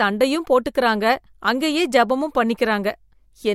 சண்டையும் போட்டுக்கிறாங்க அங்கேயே ஜெபமும் பண்ணிக்கிறாங்க